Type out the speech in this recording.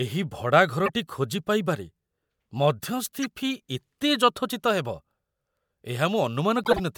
ଏହି ଭଡ଼ା ଘରଟି ଖୋଜିପାଇବାରେ ମଧ୍ୟସ୍ଥି ଫି ଏତେ ଯଥୋଚିତ ହେବ, ଏହା ମୁଁ ଅନୁମାନ କରି ନ